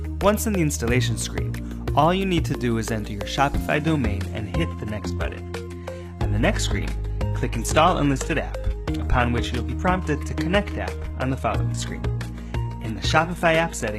Once in the installation screen, all you need to do is enter your Shopify domain and hit the next button. On the next screen, click Install Unlisted App, upon which you'll be prompted to Connect App on the following screen. In the Shopify app settings,